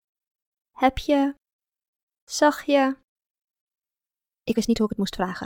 heb je. zag je. Ik wist niet hoe ik het moest vragen.